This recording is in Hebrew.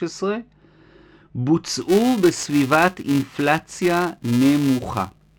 בוצעו בסביבת אינפלציה נמוכה.